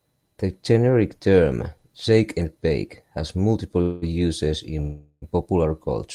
"The generic term "Shake and Bake" has multiple uses in popular culture.